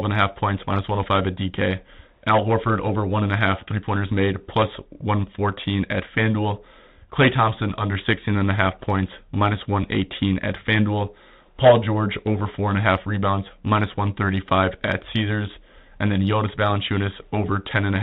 and a half points, minus 105 at DK. Al Horford over one and a half three pointers made, plus 114 at FanDuel. Klay Thompson under 16 and a half points, minus 118 at FanDuel. Paul George over four and a half rebounds, minus 135 at Caesars. And then Jonas Valanciunas over 10 and a